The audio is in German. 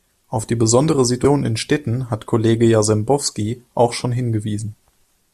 Auf die besondere Situation in Städten hat Kollege Jarzembowski auch schon hingewiesen.